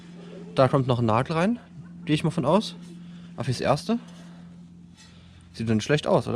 Da kommt noch ein Nagel rein. Gehe ich mal von aus. Auf das erste. Sieht dann schlecht aus,